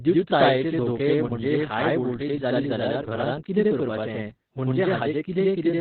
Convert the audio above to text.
विद्युततायेचे धोके म्हणजे high voltage जाली जाल्यार घरांत कितें करपाचें, म्हणजे हाचे कितें कितें